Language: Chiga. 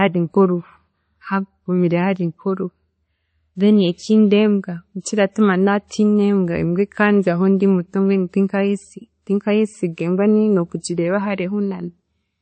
hari nk'oruho, hagumire hari nk'oruhu. Then ekindi embwa, ekiratuma naatiina embwa, embwa ekandyaho ndimuto mbwenu tinkaayesi tinkaayesiga embwa nehi naakuugireeba hari ehunami